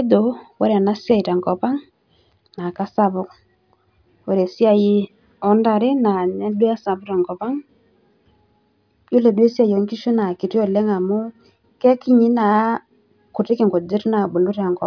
atejo, ore ena siai tenkopang naa kesapuk. Ore esiai oontare naa ninye duo esapuk tenkopang. Yiolo duo esiai oo nkishu naa kiti oleng amu kekinyi naa, kuti inkujit naabulu tenkop.